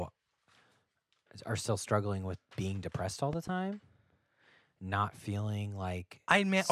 are still struggling with being depressed all the time? not feeling like I man